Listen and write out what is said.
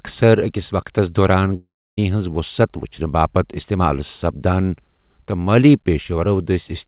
اكثر اكِس وقتس دوران ہنز وٗسعت وٗچھنہٕ باپت استعمال سپدان تہٕ مٲلی پیشورو دٕسہِ